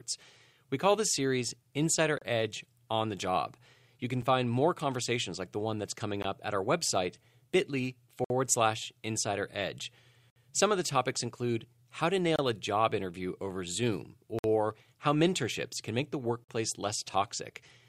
We call this series Insider Edge on the Job. You can find more conversations like the one that's coming up at our website, bit.ly forward slash insider edge. Some of the topics include how to nail a job interview over Zoom or how mentorships can make the workplace less toxic.